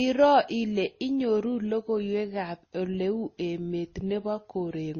Iroo ile inyoru logoiywekab oleu emet nebo koreng'ung